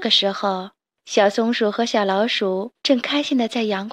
个时候，小松鼠和小老鼠正开心地在阳光